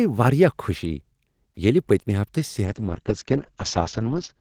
گٔیۍ واریاہ خوشی ییٚلہ پٔتمہ ہفتہٕ صحت مرکز کیٚن اثاثن منٛز